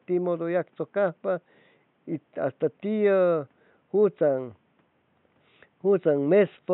tiumudu